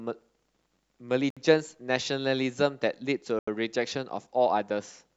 malignant nationalism that lead a rejection of all others